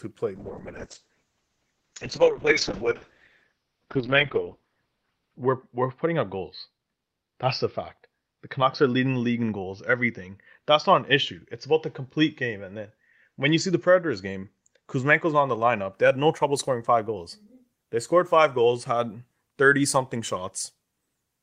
to play more minutes. It's about replacement with Kuzmenko. We're we're putting up goals. That's the fact. The Canucks are leading the league in goals, everything. That's not an issue. It's about the complete game. And then when you see the Predators game, Kuzmenko's on the lineup. They had no trouble scoring five goals. They scored five goals, had 30 something shots.